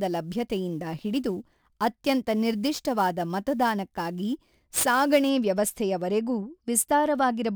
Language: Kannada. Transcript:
ಲಭ್ಯತೆಯಿಂದ ಹಿಡಿದು ಅತ್ಯಂತ ನಿರ್ದಿಷ್ಟವಾದ ಮತದಾನಕ್ಕಾಗಿ ಸಾಗಣೆ-ವ್ಯವಸ್ಥೆಯವರೆಗೂ ವಿಸ್ತಾರವಾಗಿರಬಹುದು.